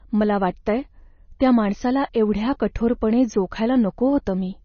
मला वाटतंय त्या माणसाला एवढ्या कठोरपणे जोखायला नको होतं मी.